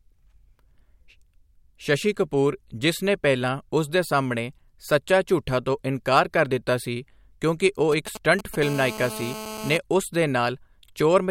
ਸ਼ਸ਼ੀ ਕਪੂਰ, ਜਿਸ ਨੇ ਪਹਿਲਾਂ ਉਸ ਦੇ ਸਾਹਮਣੇ ਸੱਚਾ ਝੂਠਾ ਤੋਂ ਇਨਕਾਰ ਕਰ ਦਿੱਤਾ ਸੀ ਕਿਉਂਕਿ ਉਹ ਇੱਕ ਸਟੰਟ ਫਿਲਮ ਨਾਇਕਾ ਸੀ, ਨੇ ਉਸ ਦੇ ਨਾਲ 'ਚੋਰ